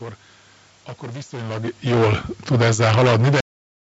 akkor viszonylag jól tud ezzel haladni, de,